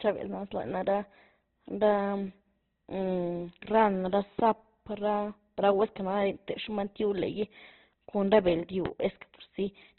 nzhabíaz na zlua na ra-ra ran, ra sap', ra brau, es que nadi ntíexrumaa ntiuúl gí cun ra beld dyuú es que purzi